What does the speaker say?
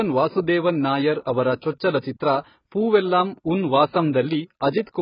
ವಾಸುದೇವನ್ ನಾಯರ್ ಅವರ ಚೊಚ್ಚಲ ಚಿತ್ರ ಪೂವೆಲ್ಲಾಂ ಉನ್ ವಾಸಂದಲ್ಲಿ ಅಜಿತ್